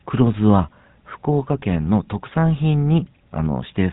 黒酢は福岡県の特産品にあの指定さ